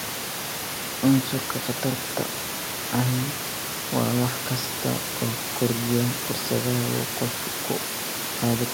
Cunsurka khatarta ahi waa wax kasta oo kordhiya fursadaha uu qofku ku qaadi